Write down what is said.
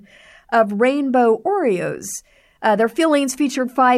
of rainbow Oreos. Uh, their fillings featured five